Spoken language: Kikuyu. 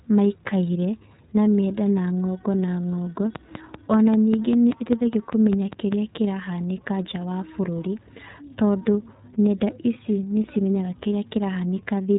maikaire, na menda ngongo na ngongo, ona ningĩ nĩiteithagia kũmenya kĩrĩa kĩrahanĩka nja wa bũrũri, tondũ nenda ici nĩcimenyaga kĩrĩa kĩrahanĩka